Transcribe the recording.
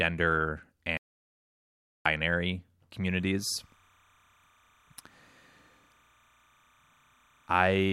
transgender non-binary communities I